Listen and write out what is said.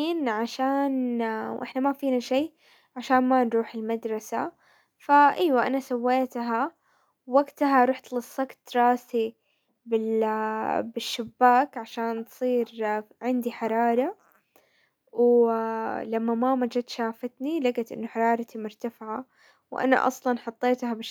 عشان- واحنا ما فينا شي عشان ما نروح المدرسة، فايوا انا سويتها ووقتها رحت لصقت راسي بالشباك عشان يصيرعندي حرارة ولما ماما جت شافتني لقت ان حرارتي مرتفعة، وانا اصلا حطيتها